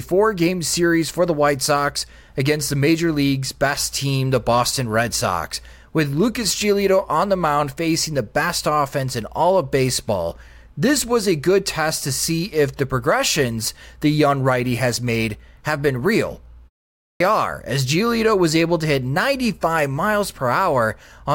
four game series for the White Sox against the Major League's best team, the Boston Red Sox, with Lucas Giolito on the mound facing the best offense in all of baseball. This was a good test to see if the progressions the young righty has made have been real. are, as Giolito was able to hit 95 miles per hour on